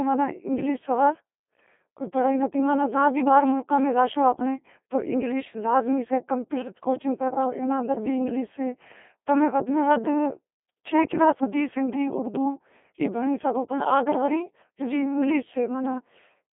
کہ انگلش بنا کو پڑہائی نتھی، ماناں زاں بھی باہر زاشو، ملکاں میں زاشو آنپڑے تو انگلش لازمی سے، تمیں ودھ میں ودہ چھے کلاس سندھی اڑدو بھنڑی سگھو پر آگر وڑی انگلش